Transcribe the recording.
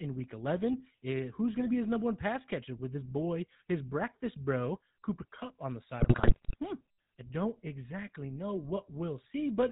in week 11. Eh, who's going to be his number one pass catcher with his boy, his breakfast bro, Cooper Kupp on the sideline? Hmm, I don't exactly know what we'll see, but